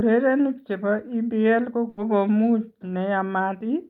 Urerenik chebo EPL kogokomuny ne yamat iih?